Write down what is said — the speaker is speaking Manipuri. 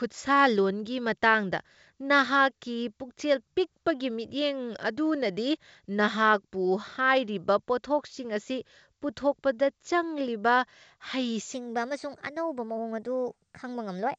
ꯈꯨꯠꯁꯥꯂꯣꯟꯒꯤ ꯃꯇꯥꯡꯗ ꯅꯍꯥꯛꯀꯤ ꯄꯨꯛꯆꯦꯜ ꯄꯤꯛꯄꯒꯤ ꯃꯤꯠꯌꯦꯡ ꯑꯗꯨꯅꯗꯤ ꯅꯍꯥꯛꯄꯨ ꯍꯥꯏꯔꯤꯕ ꯄꯣꯠꯊꯣꯛꯁꯤꯡ ꯑꯁꯤ ꯄꯨꯊꯣꯛꯄꯗ ꯆꯪꯂꯤꯕ ꯍꯩꯁꯤꯡꯕ ꯑꯃꯁꯨꯡ ꯑꯅꯧꯕ ꯃꯋꯣꯡ ꯑꯗꯨ ꯈꯪꯕ ꯉꯝꯂꯣꯏ ꯫